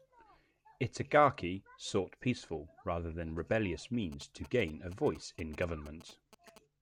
Itagaki sought peaceful rather than rebellious means to gain a voice in government.